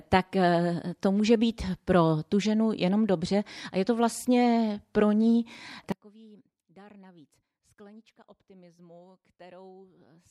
tak eh, to může být pro tu ženu jenom dobře. A je to vlastně pro ní takový dar navíc, sklenička optimismu, kterou eh,